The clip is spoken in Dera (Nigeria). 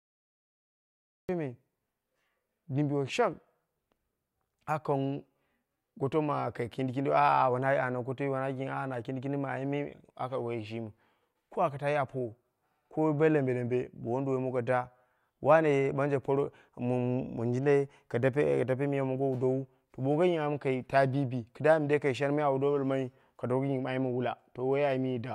me dim biwo shak aka kang goto mɨ aka kindi kindiu ah ana gotoi woi na gɨn ah na kindi, kindi ma ayim ah akaye gotoi shimiu, ko aka taa yi apowo, ko bo lambe lambe bo wonduwoi mongo da, wane por mɨ mɨ jindai ka dape ka dape miya mongo bɨlau dowu bo wokai gɨn ayimu kai kaye bibi kɨdda mindei ka shenmai ɗwu do ɓalmai ka doko gɨn ayim ma wula, to woi ayimi